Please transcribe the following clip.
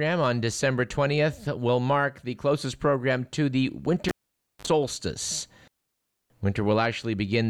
on December 20th will mark the closest program to the winter solstice. Winter will actually begin